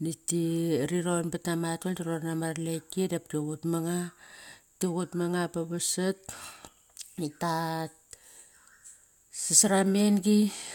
nat ti ronbat nama atol, tiror nama ralekti dap ti qut manga. Ti qut mango ba vasat, nakt sasara ma en-gi